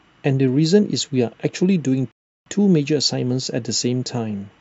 and the reason is we are actually doing two major assignments at the same time